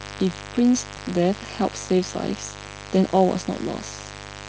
if Prince's death helps save lives then all was not lost